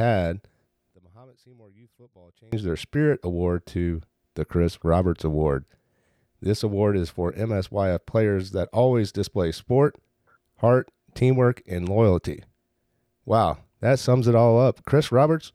had, the Mahomet-Seymour Youth Football changed their Spirit Award to the Chris Roberts Award. This award is for MSYF players that always display sport, heart, teamwork, and loyalty. Wow, that sums it all up. Chris Roberts,